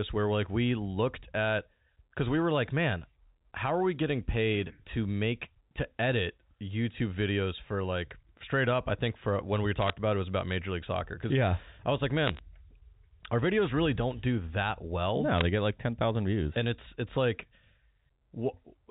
where like we looked at because we were like, man, how are we getting paid to make to edit YouTube videos for like straight up? I think for when we talked about it, it was about Major League Soccer because yeah, I was like, man, our videos really don't do that well. No, they get like ten thousand views, and it's it's like, wh-